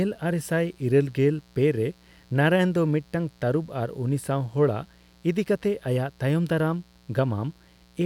ᱜᱮᱞᱟᱨᱮᱥᱟᱭ ᱤᱨᱟᱹᱞᱜᱮᱞ ᱯᱮ ᱨᱮ ᱱᱟᱨᱟᱭᱚᱱ ᱫᱚ ᱢᱤᱫᱴᱟᱝ ᱴᱟᱨᱩᱵᱽ ᱟᱨ ᱩᱱᱤ ᱥᱟᱣ ᱦᱚᱲᱟᱜ ᱤᱫᱤᱠᱟᱛᱮ ᱟᱭᱟᱜ ᱛᱟᱭᱚᱢ ᱫᱟᱨᱟᱢ ᱜᱟᱢᱟᱢ 'ᱟ